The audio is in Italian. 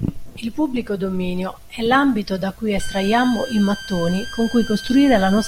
Il pubblico dominio è l'ambito da cui estraiamo i mattoni con cui costruire la nostra